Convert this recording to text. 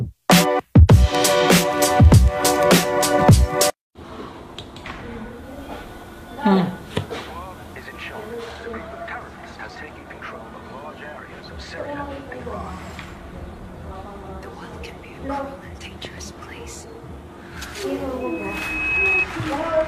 Hmm.